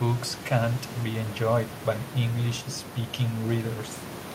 books can't be enjoyed by English-speaking readers.